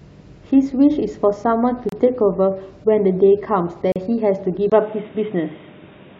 his wish is for someone to take over when the day comes that he has to give up his business